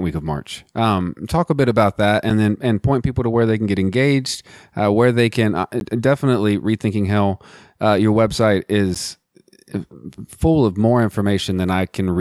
week of March. Um, talk a bit about that, and then and point people to where they can get engaged, uh, where they can uh, definitely rethinking hell. Uh, your website is uh, full of more information than I can